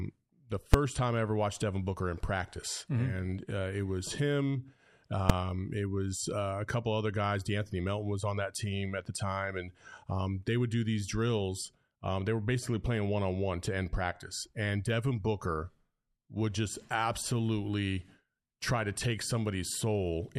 the first time I ever watched Devin Booker in practice, mm-hmm. and uh, it was him. Um, it was uh, a couple other guys. DeAnthony Melton was on that team at the time, and um, they would do these drills. Um, they were basically playing one on one to end practice, and Devin Booker would just absolutely try to take somebody's soul